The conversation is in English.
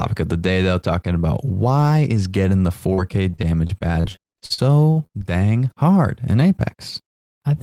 topic of the day, though, talking about why is getting the 4K damage badge so dang hard in Apex? I